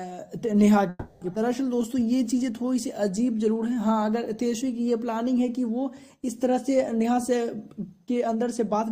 नेहा के दरअसल दोस्तों ये चीज़ें थोड़ी सी अजीब जरूर हैं हाँ अगर तेजस्वी की ये प्लानिंग है कि वो इस तरह से नेहा से के अंदर से बात